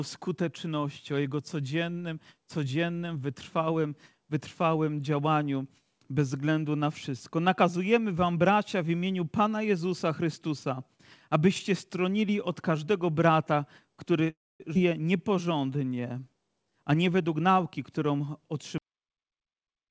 skuteczności, o Jego codziennym, codziennym, wytrwałym, wytrwałym działaniu bez względu na wszystko. Nakazujemy wam, bracia, w imieniu Pana Jezusa Chrystusa, abyście stronili od każdego brata, który żyje nieporządnie, a nie według nauki, którą otrzymaliście nas.